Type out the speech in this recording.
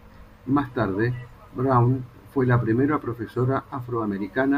Más tarde, Brown fue la primera profesora afro-americana